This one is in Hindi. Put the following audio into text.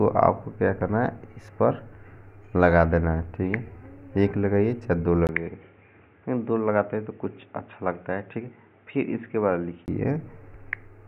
आपको क्या करना है इस पर लगा देना है ठीक है एक लगाइए चाहे दो लगाइए दो लगाते हैं तो कुछ अच्छा लगता है ठीक है फिर इसके बाद लिखिए